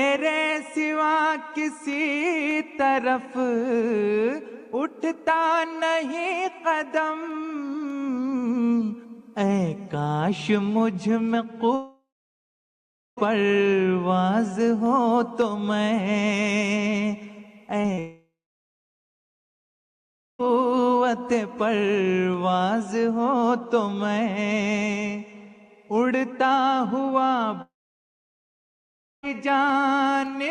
तेरे सिवा किसी तरफ उठता नहीं कदम ऐ काश मुझ में को परवाज हो तो मैं ए कुत परवाज हो तो मैं उड़ता हुआ जान